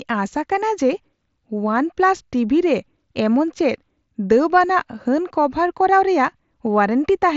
ᱟᱸᱥ ᱟᱠᱟᱱᱟ ᱡᱮ ᱳᱣᱟᱱ ᱯᱞᱟᱥ ᱴᱤᱵᱷᱤ ᱨᱮ ᱮᱢᱚᱱ ᱪᱮᱫ ᱫᱟᱹᱵᱽ ᱟᱱᱟᱜ ᱦᱟᱹᱱ ᱠᱚᱵᱷᱟᱨ ᱠᱚᱨᱟᱣ ᱨᱮᱭᱟᱜ ᱳᱣᱟᱨᱮᱱᱴᱤ